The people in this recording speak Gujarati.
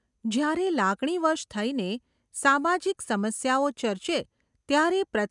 જ્યારે લાગણીવશ થઇને, સામાજીક સમસ્યાઓ ચર્ચે ત્યારે